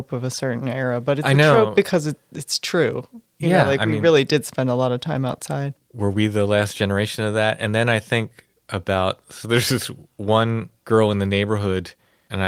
of a certain era, but it's I a know. trope because it, it's true. You yeah, know, like I we mean, really did spend a lot of time outside. Were we the last generation of that? And then I think about so there's this one girl in the neighborhood, and I